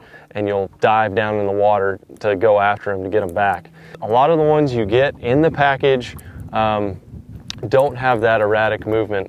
and you'll dive down in the water to go after them to get them back. A lot of the ones you get in the package um, don't have that erratic movement.